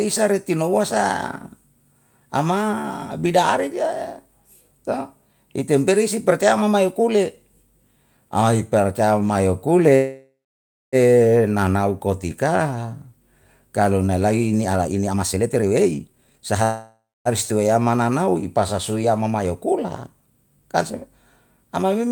risa ritinouwa sa'a. Ama bida aridiyae, i temperi seperti ama mayepule, ai percaya mayepule nanau kotika, kalau nai lai ini ala ini amaselete rewei saharus tewamayana nanau i pasasui yama moupula, amameme